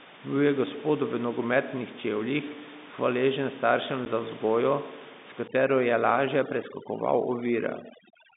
Bil je gospod v nogometnih čevljih, hvaležen staršem za vzgojo, s katero je lažje preskakoval ovire.